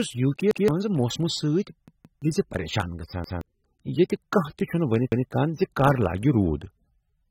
چُھس U K یس منز موسمہٕ سۭتۍ پرٛیتھ وز پریشان گژھان ییٚتہ کانٛہہ تہ چھنہٕ ؤنتھ ہیکان ز کر لاگہ روٗد۔